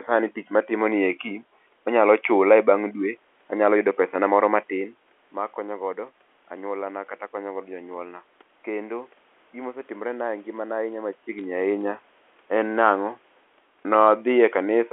sani tich matimo ni eki onyalo chula e bang' dwe anyalo yudo pesa na moro matin makonyo godo anyula na kata makonyo go jonyuola na kata akonyo go jonyuol na kendo gimosetimre na e ngi'ma na machiegni ahinya en nango? Ne wadhi e kanisa